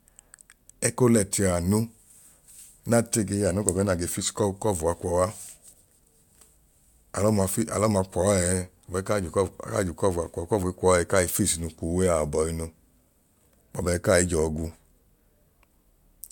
ẹkolẹti a anu n'ate ge yaa nu gbọbu ẹẹ na ge fix kọv kọv a kwọọ a. Alọ ma fis alọma kwọọ ẹẹ gbọbu ẹẹ ka j'ukọv akaa j'ukọv kwu kọva kwọọ ẹẹ kaa fix inu kwuuwe a abọinu gbọbu ẹẹ akai jọọ gwu,